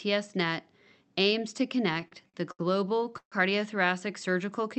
CTSNet, aims to connect the global cardiothoracic surgical